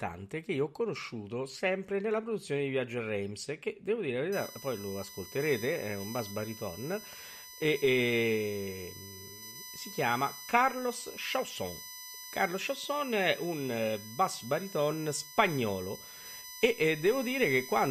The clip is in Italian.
cantante che io ho conosciuto sempre nella produzione di Viaggio Reims, che devo dire la verità, poi lo ascolterete, è un bass bariton, e, e, si chiama Carlos Chausson. Carlos Chausson è un eh, bass bariton spagnolo. E, e, devo dire che quando